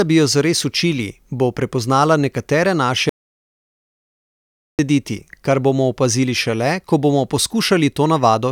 da bi jo zares učili, bo prepoznala nekatere naše slediti, kar bomo opazili šele, ko bomo poskušali to navado